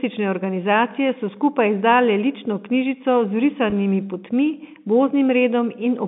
organizacije so skupaj izdale lično knjižico z vrisanimi potmi, voznim redom in